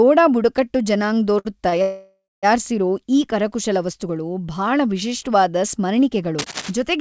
ತೋಡಾ ಬುಡಕಟ್ಟು ಜನಾಂಗ್ದೋರ್ ತಯಾರ್ಸಿರೋ‌ ಈ ಕರಕುಶಲ ವಸ್ತುಗಳು ಭಾಳ ವಿಶಿಷ್ಟವಾದ್ ಸ್ಮರಣಿಕೆಗಳು, ಜೊತೆಗೆ